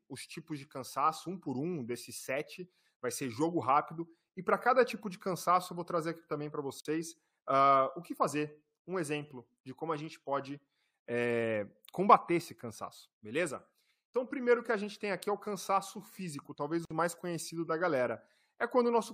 os tipos de cansaço um por um desses sete vai ser jogo rápido. E para cada tipo de cansaço, eu vou trazer aqui também para vocês uh, o que fazer, um exemplo de como a gente pode é, combater esse cansaço, beleza? Então, primeiro que a gente tem aqui é o cansaço físico, talvez o mais conhecido da galera. É quando o nosso